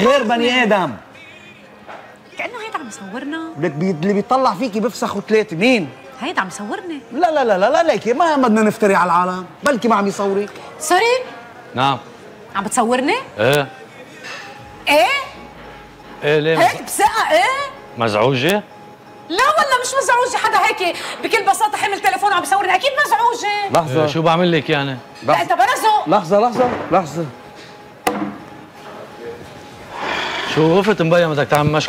غير طيب. بني ادم كانه هيدا عم يصورنا لك بي... اللي بيطلع فيكي بفسخ ثلاثه مين هيدا عم يصورني لا لا لا لا لا ليكي ما بدنا نفتري على العالم بلكي ما عم يصورك سوري نعم عم بتصورني ايه ايه ايه ليه هيك بثقه ايه مزعوجه لا والله مش مزعوجة حدا هيك بكل بساطة حمل تليفون عم بيصورني أكيد مزعوجة لحظة شو بعمل لك يعني؟ لا أنت برزق لحظة لحظة لحظة شو وقفت مبين بدك تعمل